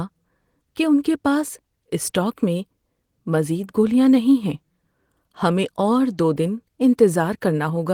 کہ ان کے پاس اسٹاک میں مزید گولیاں نہیں ہیں۔ ہمیں اور دو دن انتظار کرنا ہوگا۔